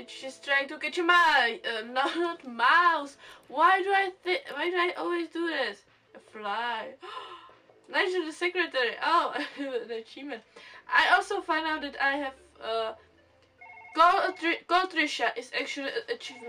which is trying to catch a mouse. Uh, not mouse. Why do I think? Why do I always do this? A fly. Nigel the secretary. Oh, the achievement. I also find out that I have uh, gold, Trisha is actually an achievement,